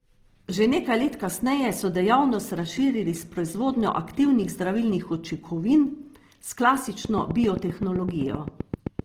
Že nekaj let kasneje so dejavnost razširili s proizvodnjo aktivnih zdravilnih učinkovin s klasično biotehnologijo.